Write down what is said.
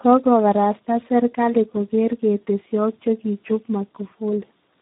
Kogobarasta serkali kogeer ketesyook chekichuup Mugufuli.